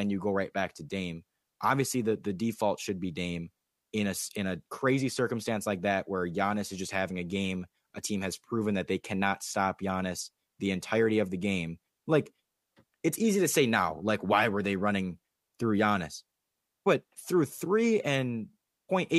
then you go right back to Dame. Obviously, the the default should be Dame in a in a crazy circumstance like that where Giannis is just having a game. A team has proven that they cannot stop Giannis the entirety of the game. Like it's easy to say now, like why were they running through Giannis? But through three and 3.8